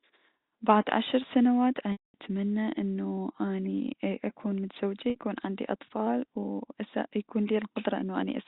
بعد عشر سنوات اي- اتمنى انو اكون متزوجة يكون عندي اطفال و يكون ليا القدرة انو